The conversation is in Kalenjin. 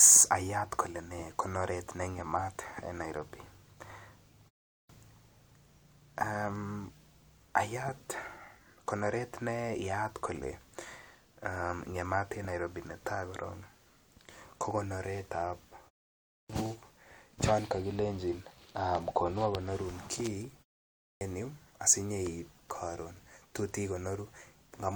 ayat kole ne konoret nengemat en Nairobi ayat konoret ne ngemat en Nairobi netai korok ko konoret ab tuguk chon kokilenjin konu agonorun kii en yu asi inyeib koron angamun